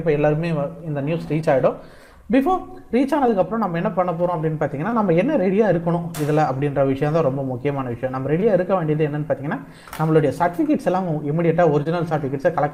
கண்டிப்பாக எல்லாருமே இந்த நியூஸ் ரீச் ஆகிடும் பிஃபோர் ரீச் ஆனதுக்கப்புறம் நம்ம என்ன பண்ண போகிறோம் அப்படின்னு பார்த்தீங்கன்னா நம்ம என்ன ரெடியாக இருக்கணும் இதில் அப்படின்ற விஷயம் தான் ரொம்ப முக்கியமான விஷயம் நம்ம ரெடியாக இருக்க வேண்டியது என்னென்னு பார்த்தீங்கன்னா நம்மளுடைய சர்டிஃபிகேட்ஸ் எல்லாம் இமீடியட்டாக ஒரிஜினல் சர்டிஃபிகேட்ஸை கலெக்ட்